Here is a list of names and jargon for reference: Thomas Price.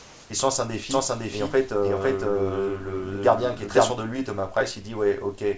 et se lance un défi. Et en fait, euh, le, le- le gardien qui est très sûr de lui, Thomas Price, il dit Ouais, ok,